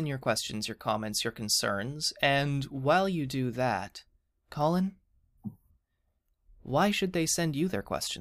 in your questions, your comments, your concerns, and while you do that, Colin, why should they send you their questions?